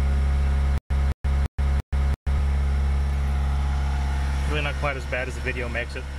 quite as bad as the video makes it.